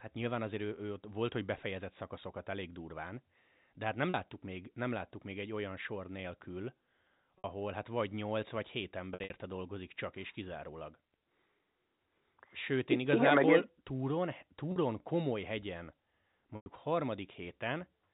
hát nyilván azért ő, ő volt, hogy befejezett szakaszokat elég durván, de hát nem láttuk még, nem láttuk még egy olyan sor nélkül, ahol hát vagy 8 vagy 7 ember érte dolgozik csak és kizárólag. Sőt, én igazából Igen, túron, túron komoly hegyen, mondjuk harmadik héten,